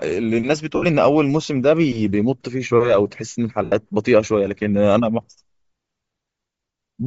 اللي الناس بتقول ان اول موسم ده بي- بيمط فيه شوية او تحس ان الحلقات بطيئة شوية لكن انا لا